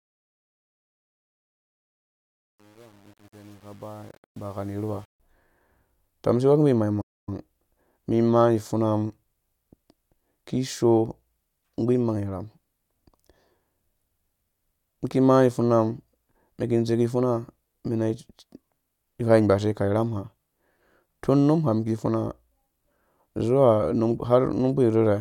iki wera ngge ni izi inggoi abin akirake aka aba aba gha ni rhuwaha uto umum isi iwɔku ungo imang-mang iki imaa ipfuna mum kishoo nggu imang irham iki maa ipfuna num umen iki idzeki pfuna umum ina ighaimgbashi ikau irham ha utun unum ha umum iki pfuna zuwa har unum ukpu irhirhe